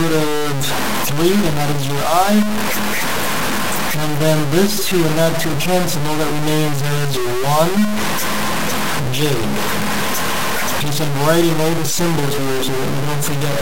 of 3, and that is your i. And then this 2 and that 2 cancel, and all that remains is 1j. Guess I'm writing all the symbols here so that you don't forget